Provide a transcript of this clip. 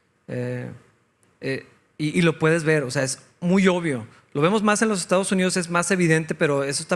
Eh, eh, y, lo puedes ver, o sea, es muy obvio. Lo vemos más en los Estados Unidos, es más evidente, pero eso está